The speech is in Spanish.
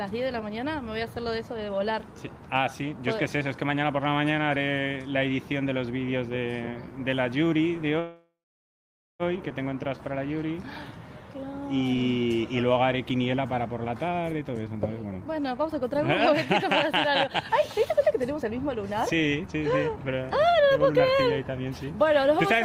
las 10 de la mañana me voy a hacer lo de eso de volar. Ah, sí, yo es que pues- sé eso, es que mañana por la mañana haré la edición de los vídeos de, de la Yuri de hoy, que tengo entradas para la Yuri. Y, luego haré quiniela para por la tarde y todo eso. Entonces, bueno. Bueno, vamos a encontrar un momentito para hacer algo. Ay, ¿te diste cuenta que tenemos el mismo lunar? Sí, sí, sí. Ah, también, sí. Bueno, ¿Tú sabes